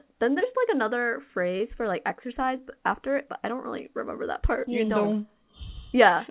then there's like another phrase for like exercise but after it, but I don't really remember that part. Yundong. Yeah.